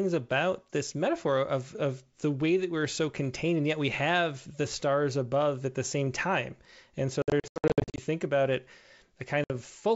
about this metaphor of of the way that we're so contained and yet we have the stars above at the same time, and so there's sort of if you think about it. A kind of